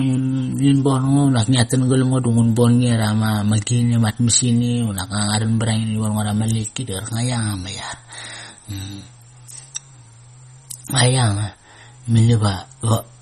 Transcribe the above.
ngun, ngin bon ngo unak ngia tan galam ngo da ngun bon nge rama, ma gini amat mas ini, unak ngua ran barange di ngi von ngo rama letk ki di qarka nga yanga ma yar Nga yanga, mani va, va,